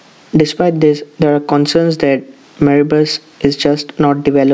despite this there are concerns that Mauritius is just not developing